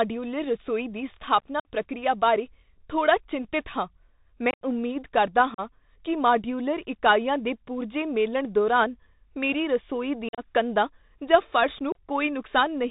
Modular ਰਸੋਈ ਦੀ ਸਥਾਪਨਾ ਪ੍ਰਕਿਰਿਆ ਬਾਰੇ ਥੋੜ੍ਹਾ ਚਿੰਤਤ ਹਾਂ। ਮੈਂ ਉਮੀਦ ਕਰਦਾ ਹਾਂ ਕੀ ਮਾਡਯੂਲਰ ਇਕਾਈਆਂ ਦੇ ਪੁਰਜੇ ਮੇਲਣ ਦੌਰਾਨ ਮੇਰੀ ਰਸੋਈ ਦੀਆਂ ਕੰਧਾਂ ਜਾਂ ਫਰਸ਼ ਨੂੰ ਕੋਈ ਨੁਕਸਾਨ ਨਹੀਂ